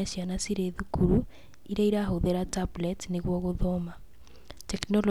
ciana cirĩ thukuru, iria irahũthĩra tablets nĩguo gũthoma. Tekinoronjĩ